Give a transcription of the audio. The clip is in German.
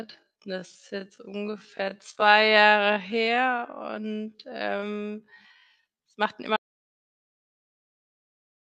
Das ist jetzt ungefähr zwei Jahre her und ähm, es macht immer